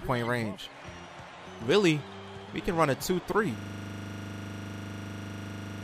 three-point range. Really, we can run a 2-3. They're